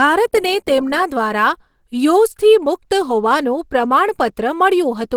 ભારતને તેમના દ્વારા યૉઝથી મુક્ત હોવાનું પ્રમાણપત્ર મળ્યું હતું.